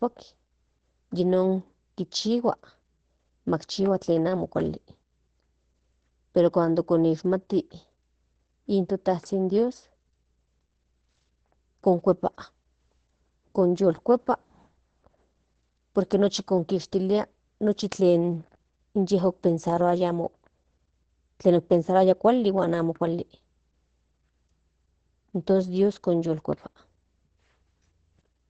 yinon ki chihua makchihua kle amo kuali pero kuando konishmati in totazhin dios konkuepa konyolkuepa porque nuchi ki kishtilia nochi inye opensaroaya kuali pero amo kuali tos dios konyolkuepa.